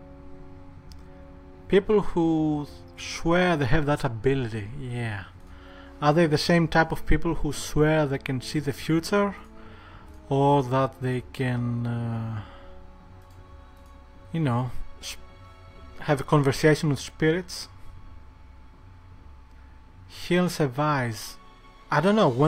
People who swear they have that ability, yeah. Are they the same type of people who swear they can see the future? Or that they can, uh, you know, have a conversation with spirits. Hills Have Eyes. I don't know, when